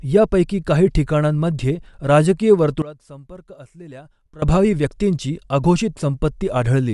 या पैकी काही ठिकाणांमध्ये राजकीय वर्तृळात संपर्क असलेल्या प्रभावी व्यक्तींची अघोषित संपत्ती आढळली.